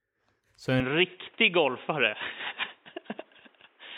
Så en riktig golfare